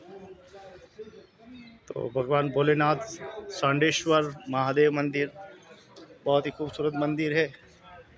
तो भगवान भोलेनाथ सांडेश्वर महादेव मंदिर बहुत ही खूबसूरत मंदिर है